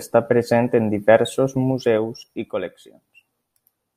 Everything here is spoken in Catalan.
està present en diversos museus i col·leccions.